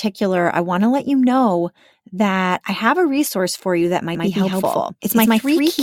particular, I want to let you know that I have a resource for you that might be helpful. It's my three